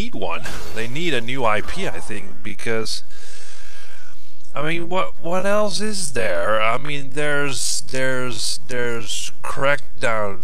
one. They need a new IP, I think, because I mean, what what else is there? I mean, there's there's there's Crackdown